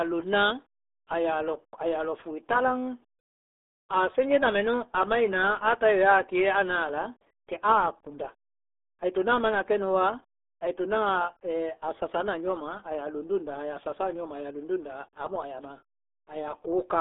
loŋ naã, a yaa lɔ- a yaa lɔ fule tálaŋ. A senje na mɛnu a mai naã a wɛ aa tiɛe a naã a la, kɛ aa kunda, ai tona a mana kɛnu wa, ai tonaã sasa na nyɔɔ ma, a yaa luŋluŋ nda, a ya sasa na nyɔɔ ma, a yaa luŋluŋ nda, amu a ya baŋ. a ya kokáa,